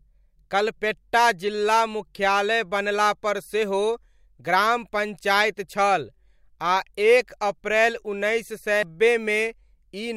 कल्पेट्टा जिल्ला मुख्यालय बनलापर सेहो ग्राम पञ्चायत छल आ एक अप्रैल उन्नैस सय नब्बेमे ई